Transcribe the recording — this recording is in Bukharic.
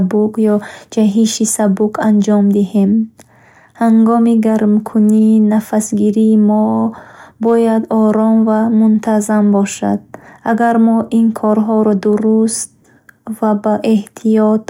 сабук ё ҷаҳиши сабук анҷом диҳем. Ҳангоми гармикунӣ, нафасгирии мо бояд ором ва мунтазам бошад. Агар мо ин корҳоро дуруст ва бо эҳтиёт